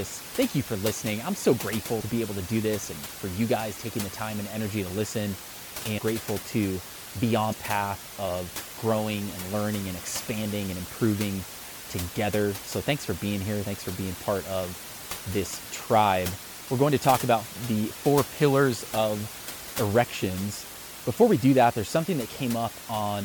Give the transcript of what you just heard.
Thank you for listening. I'm so grateful to be able to do this and for you guys taking the time and energy to listen, and grateful to be on path of growing and learning and expanding and improving together. So, thanks for being here. Thanks for being part of this tribe. We're going to talk about the four pillars of erections before we do that, there's something that came up on